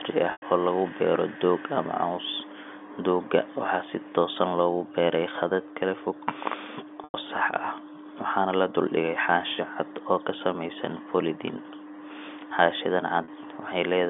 ah oo lagubero doga ama coska, doga waxa sii tosan logubera qadad kalafog oo sax ah waxa nah laduldige xanshi caad oo kasameysan bolitin, xanshidan caad waxay ledahay